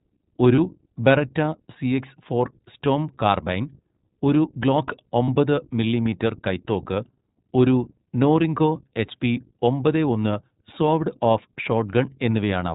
ഒരു Beretta C X four Storm carbine, ഒരു Glock ഒമ്പത് മില്ലി മീറ്റർ കൈത്തോക്ക്, ഒരു നോറിങ്കോ എച്ച്പി ഒമ്പതേ ഒന്ന് സോവ്ഡ് ഓഫ് ഷോട്ട്ഗൺ എന്നിവയാണവ.